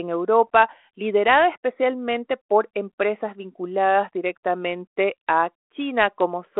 en Europa, liderada especialmente por empresas vinculadas directamente a China, como